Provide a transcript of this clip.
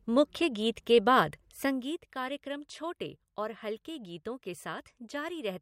मुख्य गीत के बाद, संगीत कार्यक्रम छोटे और हल्के गीतों के साथ जारी रहता